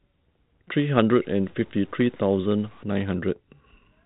three hundred and fifty three thousand nine hundred